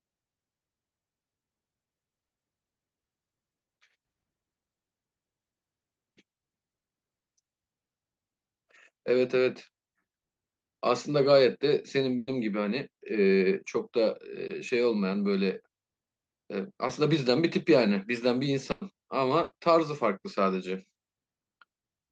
Evet evet. Aslında gayet de senin benim gibi hani e, çok da e, şey olmayan böyle e, aslında bizden bir tip yani. Bizden bir insan ama tarzı farklı sadece.